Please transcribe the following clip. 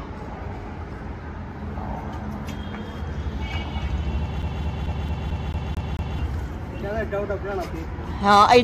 ਹਾਂ